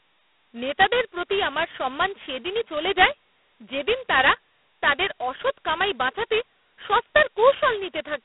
নেতাদের প্রতি আমার সম্মান সেদিনই চলে যায় যেদিন তারা তাদের অসৎ কামাই বাঁচাতে সস্তার কৌশল নিতে থাকে।